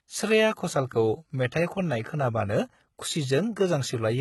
श्रेया घ'सालखौ मेथाइ खन्नाय खोनाबानो खुसिजों गोजांस्रिउलायो